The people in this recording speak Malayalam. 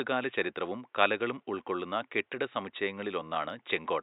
ദീർഘാകാല ചരിത്രവും കലകളും ഉൾകൊള്ളുന്ന കെട്ടിട സമുച്ചയങ്ങളിലൊന്നാണ് ചെങ്കോട്ട.